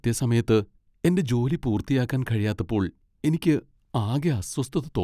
കൃത്യസമയത്ത് എന്റെ ജോലി പൂർത്തിയാക്കാൻ കഴിയാത്തപ്പോൾ എനിക്ക് ആകെ അസ്വസ്ഥത തോന്നും.